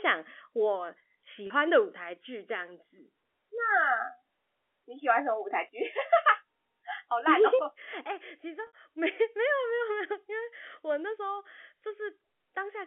享我喜欢的舞台剧这样子。那你喜欢什么舞台剧？好烂哦！哎，其实没没有没有没有，因为我那时候就是当下，